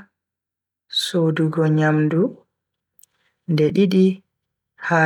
sodugo nyamdu nde didi ha